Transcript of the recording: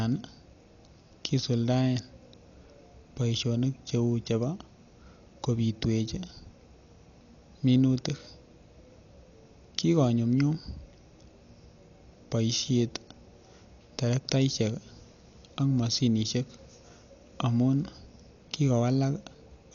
kisuldaen boishonik cheu chebo kobirwechi minutik kikonyumnyum boishet terektaishek ak moshinishek amun kikowalak